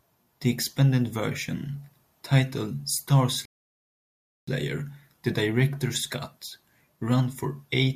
The expanded version, titled "Starslayer: The Director's Cut", ran for eight